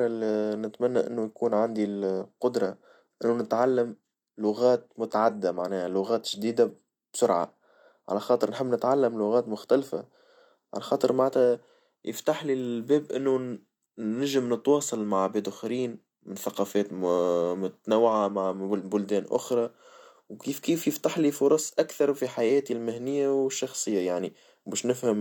اللي نتمنى إنه نكون عندي القدرة إنه نتعلم لغات متعددة معنتها لغات جديدة بسرعة، على خاطر نحب نتعلم لغات مختلفة، عن خاطر معناتها يفتح لي الباب إنه نجي بنتواصل مع بيت آخرين من ثقافات متنوعة من بلدان أخرى، وكيف كيف يفتح لي فرص أكثر في حياتي المهنية والشخصية يعني باش نفهم